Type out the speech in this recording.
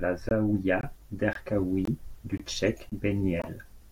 la zaouïa derkaouia du Cheikh Benyelles.